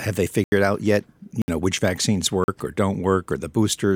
have they figured out yet? You know which vaccines work or don't work, or the boosters